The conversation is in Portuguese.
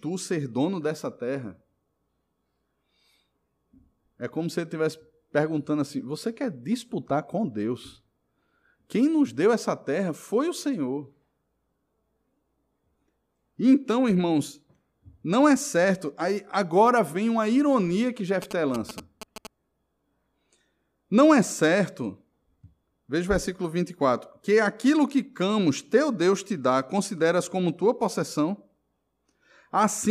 tu ser dono dessa terra? É como se ele estivesse perguntando assim: você quer disputar com Deus? Quem nos deu essa terra foi o Senhor. Então, irmãos, não é certo. Aí, agora vem uma ironia que Jefté lança. Não é certo, veja o versículo 24, que aquilo que Camus, teu Deus, te dá, consideras como tua possessão? Assim